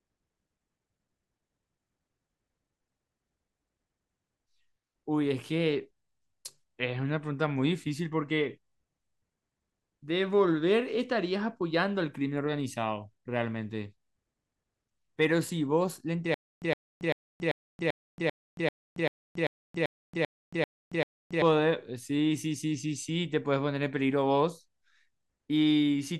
uy, es que es una pregunta muy difícil porque devolver estarías apoyando al crimen organizado, realmente. Pero si vos le entregas poder, sí, sí, sí, sí, sí, te puedes poner en peligro vos Y si